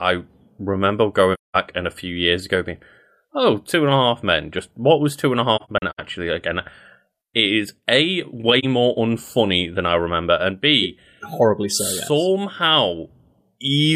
I remember going back and a few years ago being, oh, Two and a Half Men. Just what was Two and a Half Men actually like? And it is a way more unfunny than I remember, and b horribly so. Yes. Somehow